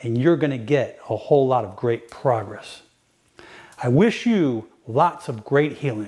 and you're going to get a whole lot of great progress. I wish you lots of great healing.